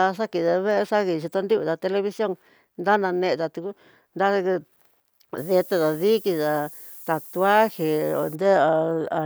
dakidi vee, xakidii xatanrivii ta televición nrananeta duu na deta dikidad tatuajé nreá